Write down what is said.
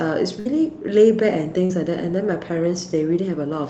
uh is really laid back and things like that and then my parents they really have a lot of